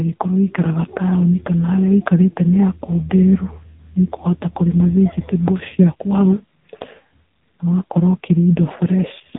agĩkorwo wĩikaraga ta taũni kana harĩa wĩkarĩte nĩ hakũnderũ, nĩ ũkũhota kũrĩma vegetables ciakũ haũ na ũgakorwo ũkĩrĩa indo fresh